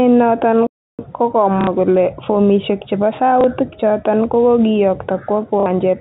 noton kokamwa kole fomishek chebo soutik choton kokokiyokto kwo kiwanjet